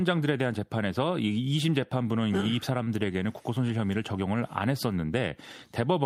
대한 재판에서 이심 재판부는 이 사람들에게는 국고손실 혐의를 적용을 안 했었는데 대법원은